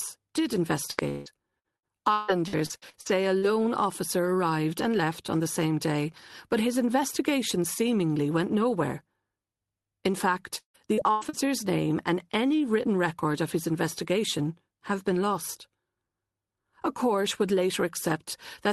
did investigate. Islanders say a lone officer arrived and left on the same day, but his investigation seemingly went nowhere. In fact, the officer's name and any written record of his investigation have been lost. A court would later accept that